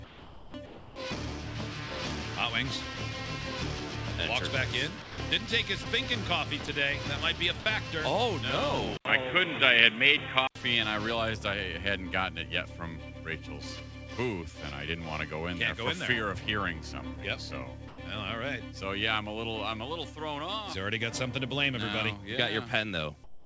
Hot Wings. Walks back in. Didn't take his thinking coffee today. That might be a factor. Oh, no. no. I oh. couldn't. I had made coffee and I realized I hadn't gotten it yet from Rachel's booth and I didn't want to go in Can't there go for in there. fear of hearing something. Yep. So. Well, all right. So yeah, I'm a little I'm a little thrown off. He's already got something to blame everybody. No, yeah. You got your pen though.